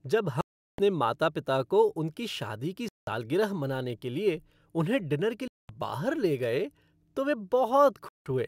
जब हम अपने माता पिता को उनकी शादी की सालगिरह मनाने के लिए उन्हें डिनर के बाहर ले गए तो वे बहुत हुए।